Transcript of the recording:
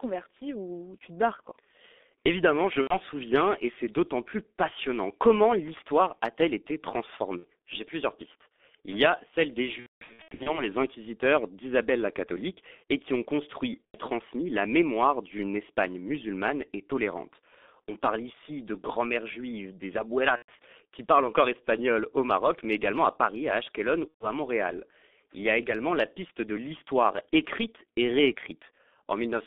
convertis ou tu te barres. Quoi. Évidemment, je souviens et c'est d'autant plus passionnant. Comment l'histoire a-t-elle été transformée J'ai plusieurs pistes il y a celle des Juifs fuyant les inquisiteurs d'Isabelle la catholique et qui ont construit transmis la mémoire d'une Espagne musulmane et tolérante. On parle ici de grand-mères juives, des abuelas, qui parlent encore espagnol au Maroc, mais également à Paris, à Ashkelon à Montréal. Il y a également la piste de l'histoire écrite et réécrite. En